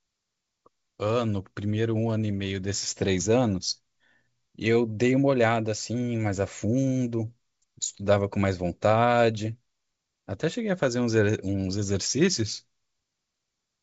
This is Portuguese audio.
ano, primeiro um ano e meio desses três anos, eu dei uma olhada assim mais a fundo, estudava com mais vontade, até cheguei a fazer uns, er- uns exercícios,